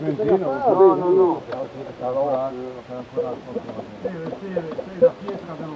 benzina. No, no, no. Sta lavorando, fa ancora qualcosa. Sì, sì, sì, la pietra dello